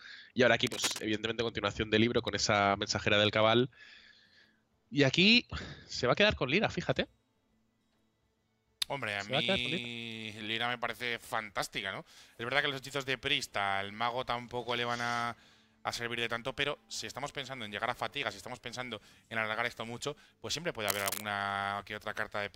Y ahora aquí, pues, evidentemente, continuación del libro con esa mensajera del cabal. Y aquí se va a quedar con Lira, fíjate. Hombre, a mí Lira me parece fantástica, ¿no? Es verdad que los hechizos de Prista al mago tampoco le van a, servir de tanto, pero si estamos pensando en llegar a fatiga, si estamos pensando en alargar esto mucho, pues siempre puede haber alguna que otra carta de